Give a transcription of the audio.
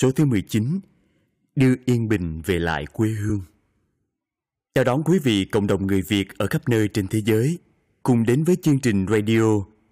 Số thứ 19 đưa yên bình về lại quê hương. Chào đón quý vị cộng đồng người Việt ở khắp nơi trên thế giới cùng đến với chương trình radio